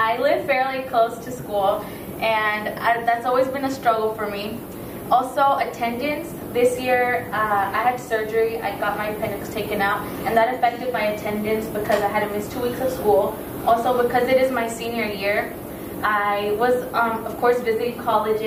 I live fairly close to school and I, that's always been a struggle for me. Also attendance, this year uh, I had surgery, I got my appendix taken out and that affected my attendance because I had to miss two weeks of school. Also because it is my senior year, I was um, of course visiting colleges